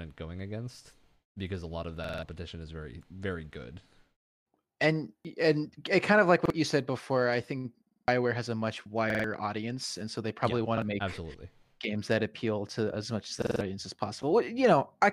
going against because a lot of that competition is very very good. And and it kind of like what you said before, I think BioWare has a much wider audience and so they probably yeah, want to make Absolutely games that appeal to as much as that audience as possible. You know, I